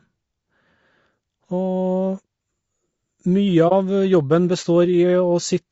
Og mye av jobben består i å sitte.